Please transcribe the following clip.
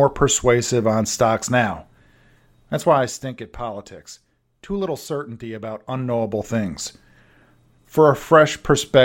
persuasive on stocks now. That's why I stink at politics. Too little certainty about unknowable things. For a fresh perspective